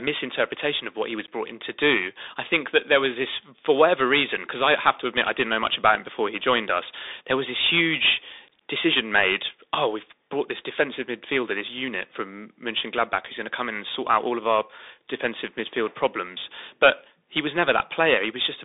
misinterpretation of what he was brought in to do. I think that there was this, for whatever reason, because I have to admit I didn't know much about him before he joined us, there was this huge decision made oh, we've brought this defensive midfielder, this unit from Mönchengladbach who's going to come in and sort out all of our defensive midfield problems. But he was never that player. He was just